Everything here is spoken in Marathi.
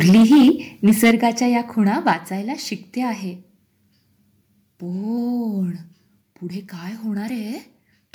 बुरलीही निसर्गाच्या या खुणा वाचायला शिकते आहे पण पुढे काय होणार आहे